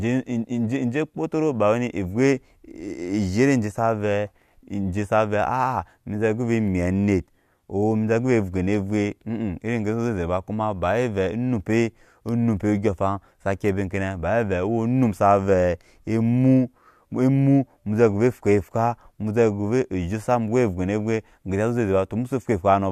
eje je kotoro ba wuni evɛ ozhene jessave je save a a mii je go ve mii anet o mii ze go ve fwene fwei yiri ke so zeze ba ko bawe vɛ onumpe onumpe odyɔŋ afaŋ sa kibe kene ba we vɛ wo num sa vɛ emu emu mu zeh go vɛ fwai fwa mu zeh go vɛ ozose bwoi fwɛ ne fwɛi su zeze ba to muso fwe fwa no